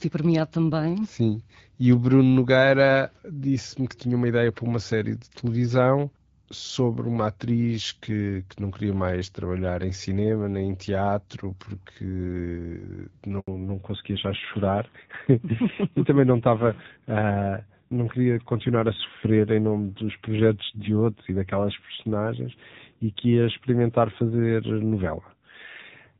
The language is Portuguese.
multi-premiado também. Sim. E o Bruno Nogueira disse-me que tinha uma ideia para uma série de televisão sobre uma atriz que, que não queria mais trabalhar em cinema nem em teatro porque não, não conseguia já chorar e também não estava. Uh, não queria continuar a sofrer em nome dos projetos de outros e daquelas personagens e que ia experimentar fazer novela.